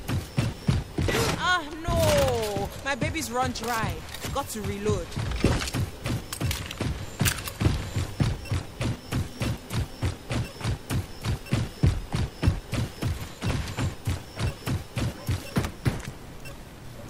bit. Ah, no! My baby's run dry. Got to reload.